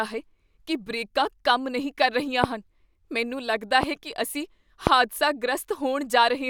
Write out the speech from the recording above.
ਹੈ ਕੀ ਬ੍ਰੇਕਾਂ ਕੰਮ ਨਹੀਂ ਕਰ ਰਹੀਆਂ ਹਨ। ਮੈਨੂੰ ਲੱਗਦਾ ਹੈ ਕੀ ਅਸੀਂ ਹਾਦਸਾ ਗ੍ਰਸਤ ਹੋਣ ਜਾ ਰਹੇ